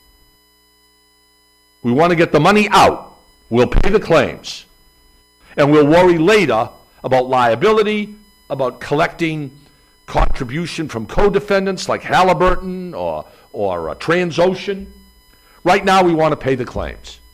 We want to get the money out. We'll pay the claims. And we'll worry later about liability about collecting contribution from co-defendants like Halliburton or, or uh, Transocean. Right now, we want to pay the claims.